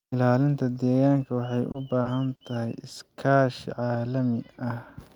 Ilaalinta deegaanka waxay u baahan tahay iskaashi caalami ah.